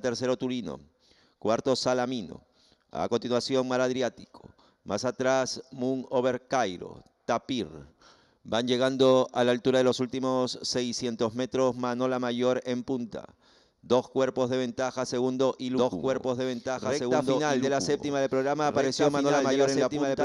tercero Turino. Cuarto Salamino. A continuación Mar Adriático. Más atrás Moon Over Cairo. Tapir. Van llegando a la altura de los últimos 600 metros Manola Mayor en punta. Dos cuerpos de ventaja, segundo y Lucumo. Recta final de la séptima del programa, apareció Manola Mayor en la punta,